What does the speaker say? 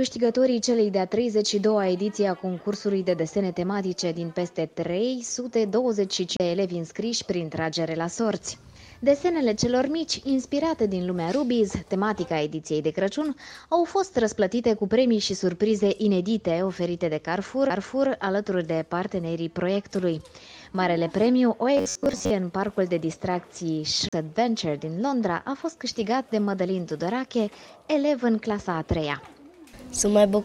câștigătorii celei de-a 32-a ediție a concursului de desene tematice din peste 325.000 elevi înscriși prin tragere la sorți. Desenele celor mici, inspirate din lumea Rubiz, tematica ediției de Crăciun, au fost răsplătite cu premii și surprize inedite oferite de Carrefour alături de partenerii proiectului. Marele premiu, o excursie în parcul de distracții Shrek's Adventure din Londra, a fost câștigat de Madeline Tudorache, elev în clasa a treia. Sunt mai